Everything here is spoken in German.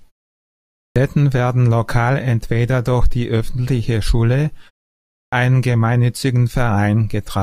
Kadetten werden lokal entweder durch die öffentliche Schule einen gemeinnützigen Verein getragen.